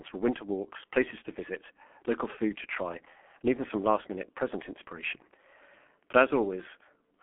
for winter walks, places to visit, local food to try, and even some last minute present inspiration. But as always,